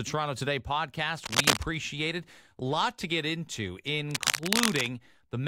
Toronto Today podcast. We appreciate it. A lot to get into, including the